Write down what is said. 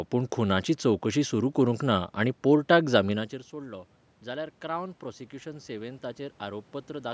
पूण खूनाची चवकशी सुरू करूंक ना आनी पोर्टाक जामीनाचेर सोडलो, जाल्यार क्रावन प्रोसिक्युशन सेवेन ताचेर आरोपपत्र